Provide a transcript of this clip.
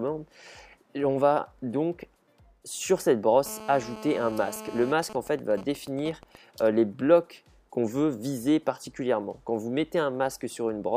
commande. Et on va donc sur cette brosse ajouter un masque. Le masque en fait va définir euh, les blocs qu'on veut viser particulièrement. Quand vous mettez un masque sur une